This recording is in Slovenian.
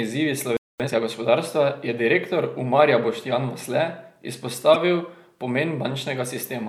izzivi slovenskega gospodarstva je direktor Umarja Boštjan Vasle izpostavil pomen bančnega sistema.